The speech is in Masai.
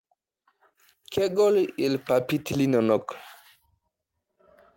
Kegoli irpapit linonok.